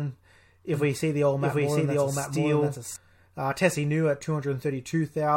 If we see the old Matt Moylan, that's a steal. Uh, Tesi Niu at 232,000.